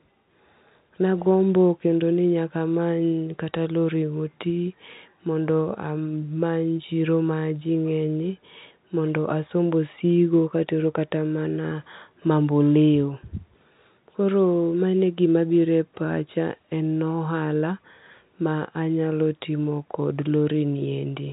Nagombo kendo ni nyaka amany kata lori moti, mondo amany chiro ma ji ngénye, mondo asomb osigo ka atero kata Mamboleo. Koro mano e gima biro e pacha, en ohala ma anyalo timo kod lori ni endi.